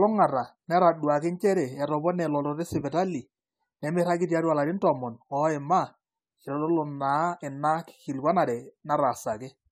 telulung'ata netaduaaki njere etopone elototo esipitali nemeiragi tiatua ilarin tomon oima eitodolu naa ina kikilikuanare nataasaki